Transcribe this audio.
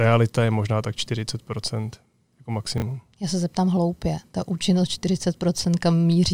Realita je možná tak 40% jako maximum. Já se zeptám hloupě, ta účinnost 40%, kam míříme,